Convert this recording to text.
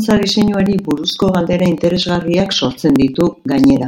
diseinuari buruzko galdera interesgarriak sortzen ditu, gainera.